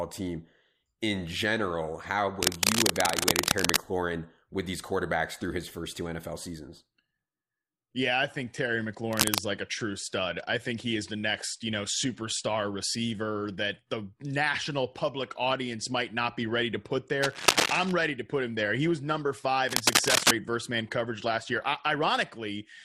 team in general. How have you evaluated Terry McLaurin with these quarterbacks through his first two NFL seasons? Yeah, I think Terry McLaurin is like a true stud. I think he is the next, you know, superstar receiver that the national public audience might not be ready to put there. I'm ready to put him there. He was number five in success rate versus man coverage last year. I- ironically,